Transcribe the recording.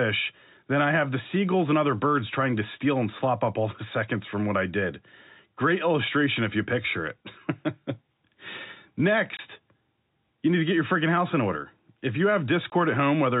fish. Then I have the seagulls and other birds trying to steal and slop up all the seconds from what I did. Great illustration if you picture it. Next, you need to get your freaking house in order. If you have Discord at home, whether